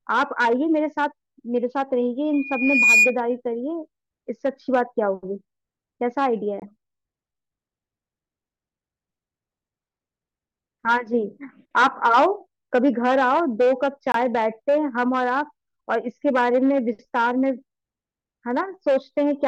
आप आइए मेरे साथ मेरे साथ रहिए इन सब में भागीदारी करिए इससे अच्छी बात क्या होगी कैसा आइडिया है हाँ जी आप आओ कभी घर आओ दो कप चाय बैठते हैं हम और आप और इसके बारे में विस्तार में है ना सोचते हैं क्या